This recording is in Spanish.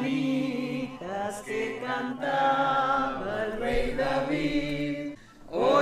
mañanitas que cantaba el rey David. Hoy